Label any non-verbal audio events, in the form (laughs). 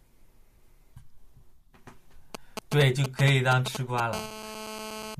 (laughs) 对，就可以当吃瓜了。